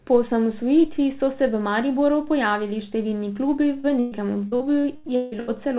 Po osamosvojitvi so se v Mariboru pojavili številni klubi, v nekem obdobju je bilo celo